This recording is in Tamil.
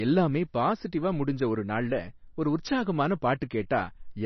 எல்லாமே பாசிடிவா முடிஞ்ச ஒரு நாள்ல ஒரு உற்சாகமான பாட்டு கேட்டா